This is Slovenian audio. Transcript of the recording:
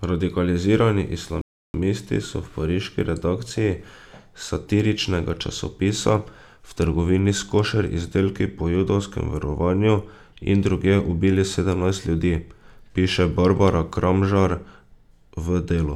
Radikalizirani islamisti so v pariški redakciji satiričnega časopisa, v trgovini s košer izdelki po judovskem verovanju in drugje ubili sedemnajst ljudi, piše Barbara Kramžar v Delu.